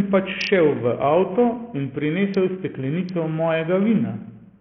pač šel v avto in prinesel steklenico mojega vina.